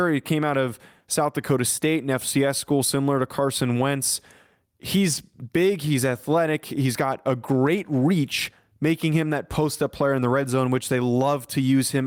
he came out of South Dakota State, an FCS school similar to Carson Wentz. He's big, he's athletic, he's got a great reach, making him that post up player in the red zone, which they love to use him